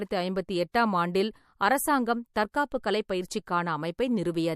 ஐம்பத்தி எட்டாம் ஆண்டில் அரசாங்கம் தற்காப்புக் கலைப் பயிற்சிக்கான அமைப்பை நிறுவியது.